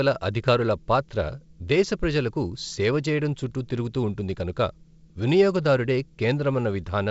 అధికారుల పాత్ర దేశ ప్రజలకు సేవ చేయడం చుట్టూ తిరుగుతూ ఉంటుంది కనుక వినియోగదారుడే కేంద్రమన్న విధానం